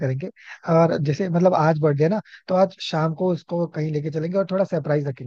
करेंगे और जैसे मतलब आज बर्थडे है ना तो आज शाम को उसको कहीं लेके चलेंगे और थोड़ा सरप्राइज रखेंगे